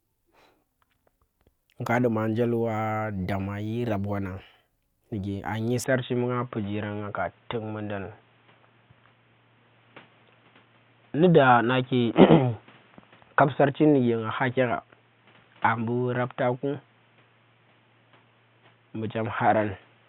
nga duma njel wa da mayi rab wan nang ndike a dyi sarchi bu nga pijarang nga ka tuk muddang, ndi da nake kap sarchi ndike nga hakigha aa mbu rabta ku, mbu chem harang